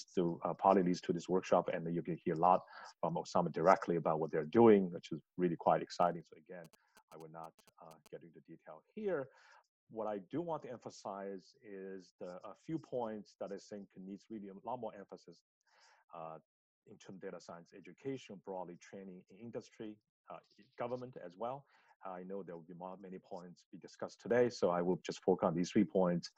to, uh, partly leads to this workshop, and you can hear a lot from Usama directly about what they're doing, which is really quite exciting. So again, I will not uh, get into detail here, what I do want to emphasize is the a few points that I think needs really a lot more emphasis uh, in terms of data science education, broadly training in industry, uh, government as well. I know there will be more, many points be discussed today, so I will just focus on these three points.